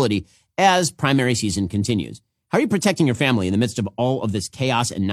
as primary season continues. How are you protecting your family in the midst of all of this chaos and